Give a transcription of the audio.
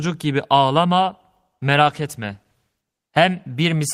çocuk gibi ağlama, merak etme. Hem bir